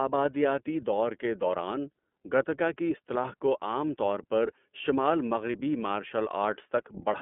نوآبادیاتی دور کے دوران، گٹکا کی اصطلاح کو عام طور پر شمال مغربی مارشل آرٹس تک